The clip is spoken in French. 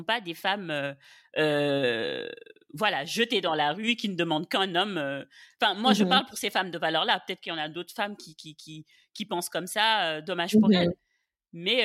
pas des femmes, euh, euh, voilà, jetées dans la rue qui ne demandent qu'un homme. Euh. Enfin, moi, je mmh parle pour ces femmes de valeur-là. Peut-être qu'il y en a d'autres femmes qui, qui, qui, qui, pensent comme ça. dommage pour elles. Mmh Mais